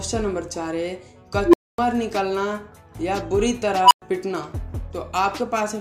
question number चार है कचूमर निकलना या बुरी तरह पिटना तो आपके पास अब